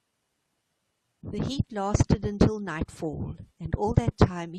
The heat lasted until nightfall, and all that time